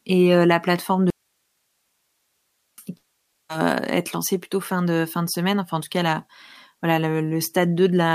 et euh, la plateforme de va être lancée plutôt fin de, fin de semaine, enfin en tout cas là voilà, le, stade 2 de